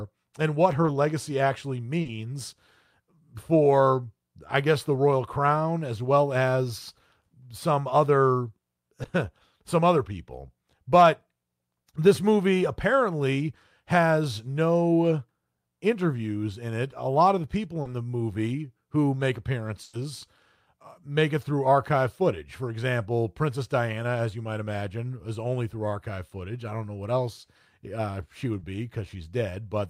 and what her legacy actually means for, I guess, the royal crown as well as some other some other people. But this movie apparently has no interviews in it. A lot of the people in the movie who make appearances uh, make it through archive footage. For example, Princess Diana, as you might imagine, is only through archive footage. I don't know what else uh, she would be because she's dead, but